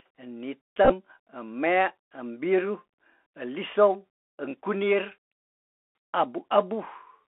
En nitem, em mea, em biru, elisou, engkunir, abu- abu,